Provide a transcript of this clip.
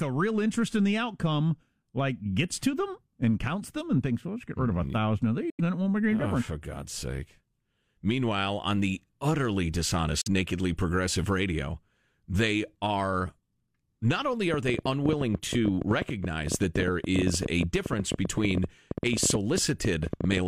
a real interest in the outcome like gets to them and counts them and thinks, well, let's get rid of a mm-hmm. thousand of these, then it won't make any oh, difference. Oh, for God's sake. Meanwhile, on the utterly dishonest, nakedly progressive radio, they are not only are they unwilling to recognize that there is a difference between a solicited mail